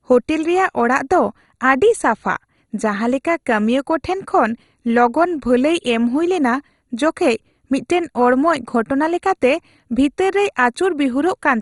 hotel ᱨᱮᱭᱟᱜ ᱚᱲᱟᱜ ᱫᱚ ᱟᱹᱰᱤ ᱥᱟᱯᱷᱟ, ᱡᱟᱸᱦᱟ ᱞᱮᱠᱟ ᱠᱟᱹᱢᱤᱭᱟᱹ ᱠᱚ ᱴᱷᱮᱱ ᱠᱷᱚᱱ ᱞᱚᱜᱚᱱ ᱵᱷᱟᱹᱞᱟᱹᱭ ᱮᱢ ᱦᱩᱭ ᱞᱮᱱᱟ ᱡᱚᱠᱷᱮᱡ ᱢᱤᱫᱴᱟᱝ ᱚᱲᱢᱚᱡ ᱜᱷᱚᱴᱚᱱᱟ ᱞᱮᱠᱟᱛᱮ ᱵᱷᱤᱛᱟᱹᱨ ᱨᱮᱭ ᱟᱹᱪᱩᱨ ᱵᱤᱦᱩᱨᱚᱜ ᱠᱟᱱ